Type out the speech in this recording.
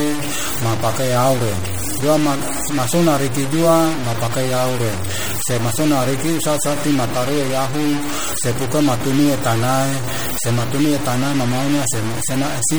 mapake yure juama masona riki jua mapake yaure semasona riki usasati matarue yahu sepuke matunue yanae sematunue tanae, sematunui tanama maunya seme sena isidi